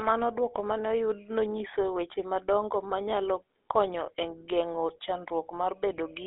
kamano, duoko ma ne oyud nonyiso weche madongo ma nyalo konyo e geng’o chandruok mar bedo gi